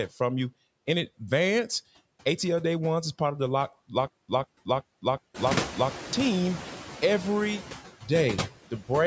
that from you in advance. ATL Day Ones is part of the Lock, Locked team every day. The